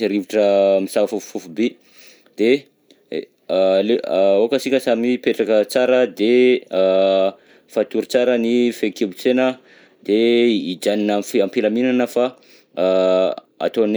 rivotra misafofofofo be, de aleo aoka sika samy hipetraka tsara, de fatory tsara ny fehikibonsena, de hijanona am- f- am-pilaminana fa ataonay